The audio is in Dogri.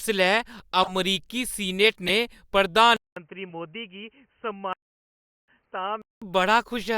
जिसलै अमरीकी सीनेट ने प्रधानमंत्री मोदी गी सम्मानत तां में बड़ा खुश